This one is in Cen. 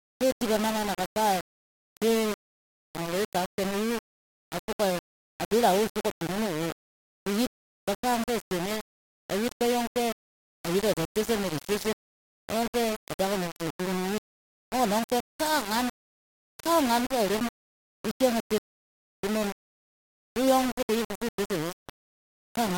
se di kanamang e na kafa ɛ? Se a maleka fɛ ni wu fok ɛ, a bi rawu sok abining wu awo ku yet, kafang fɛ se ne ka yet kayͻng fɛ adakunom se gung ni yit. Mok anͻng fɛ kaangan, kaangan fɛ ren ikyɛng itek, kunom kuyͻng fi ku yet kufi kutes a yeso, kaangan